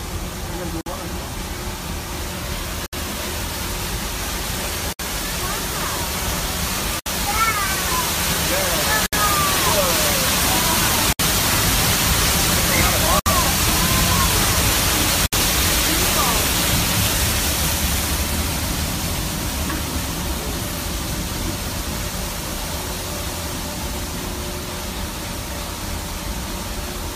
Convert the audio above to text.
get wet.